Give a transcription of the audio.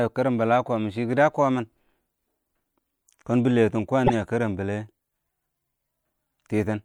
ə kɛrɛn bəlɛ ə kɔmɪn ɪng kɪdɪ ə kɔmɪn, kɔɔn bɪ lɛɛ tɪn kwəən wɪ ə kɛrɛn bəlɛ wɛ, tɪtɪɪn, bɪ